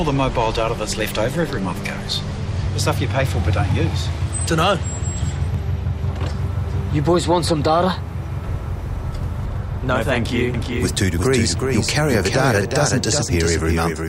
the mobile data that's left over every month goes? The stuff you pay for but don't use. Dunno. You boys want some data? No, no thank, thank you. you. With 2degrees, your carryover data doesn't disappear every month.